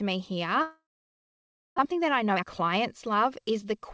me here, something that I know our clients love, is the